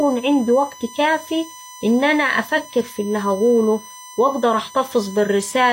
عندي وقت كافي إن أنا أفكر في اللي هقوله وأقدر أحتفظ بالرسالة